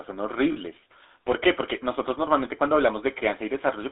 son horribles. ¿Por qué? Porque nosotros normalmente cuando hablamos de crianza y desarrollo, pues